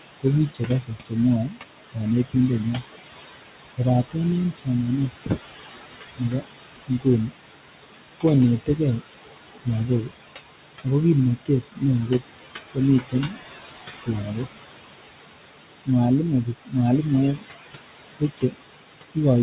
ko ki chegose Che mwae konetindenywa kobaten en somanet nebo nguni ko konetege lagok ako kimnatet neo komiten lagok mwalimuek ko Che igoitoi